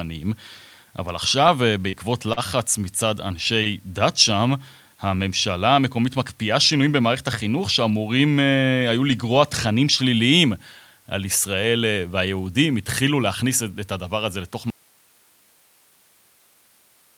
שנים, אבל עכשיו, בעקבות לחץ מצד אנשי דת שם, הממשלה המקומית מקפיאה שינויים במערכת החינוך שאמורים אה, היו לגרוע תכנים שליליים על ישראל אה, והיהודים. התחילו להכניס את, את הדבר הזה לתוך לזה